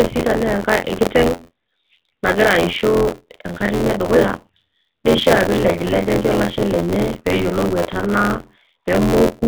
sii tenaa enkiteng nagira aisho, enkata enye edukuya, kishaa pee ilejilejaki olashe lenye. pee eyiolou aitanaa, pee mou